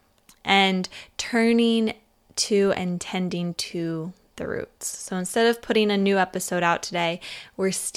and turning to and tending to the roots. So instead of putting a new episode out today, we're